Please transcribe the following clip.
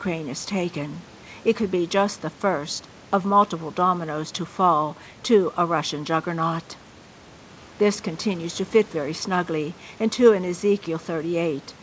Ukraine is taken, it could be just the first of multiple dominoes to fall to a Russian juggernaut. This continues to fit very snugly into an Ezekiel 38